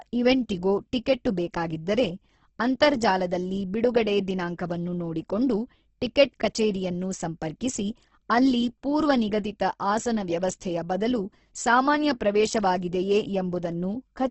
ಈವೆಂಟಿಗೊ ticket ಬೇಕಾಗಿದ್ದರೆ, ಅಂತರ್ಜಾಲದಲ್ಲಿ ಬಿಡುಗಡೆ ದಿನಾಂಕವನ್ನು ನೋಡಿಕೊಂಡು ಟಿಕೆಟ್ ಕಚೇರಿಯನ್ನು ಸಂಪರ್ಕಿಸಿ ಅಲ್ಲಿ ಪೂರ್ವ ನಿಗದಿತ ಆಸನ ವ್ಯವಸ್ಥೆಯ ಬದಲು ಸಾಮಾನ್ಯ ಪ್ರವೇಶವಾಗಿದೆಯೆ ಎಂಬುದನ್ನು